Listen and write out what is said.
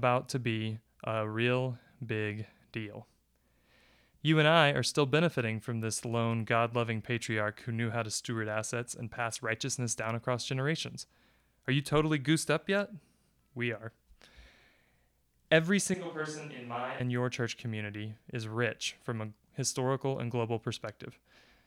about to be a real big deal. You and I are still benefiting from this lone, God loving patriarch who knew how to steward assets and pass righteousness down across generations. Are you totally goosed up yet? We are. Every single person in my and your church community is rich from a historical and global perspective.